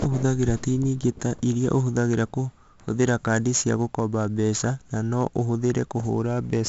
ũhũthagĩra ti nyingĩ ta iria ũhũthagĩra kũhũthĩra kadi cia gũkomba mbeca, na no ũhũthĩre kũhũra mbeca